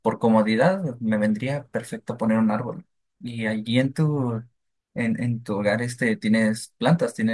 por comodidad, me vendría perfecto poner un árbol. Y allí en tu, en, en tu hogar, este, ¿tienes plantas?